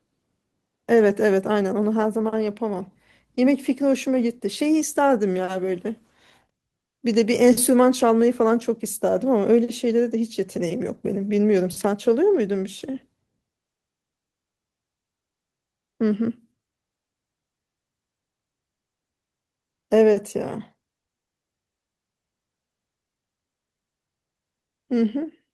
Evet evet aynen onu her zaman yapamam. Yemek fikri hoşuma gitti. Şeyi isterdim ya böyle. Bir de bir enstrüman çalmayı falan çok isterdim ama öyle şeylere de hiç yeteneğim yok benim. Bilmiyorum sen çalıyor muydun bir şey? Hı hı. Evet ya. Hı hı.